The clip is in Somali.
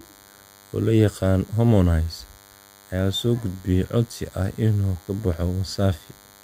oo loo yaqaan Harmonize, ayaa soo gudbiyay codsi ah inuu ka baxo Wasafi